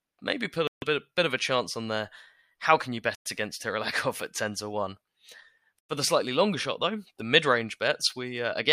maybe put a bit, bit of a chance on there, how can you bet against Tiril Eckhoff at 10 to 1? For the slightly longer shot, though, the mid range bets, we uh, again